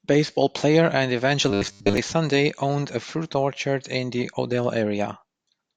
Baseball player and evangelist Billy Sunday owned a fruit orchard in the Odell area.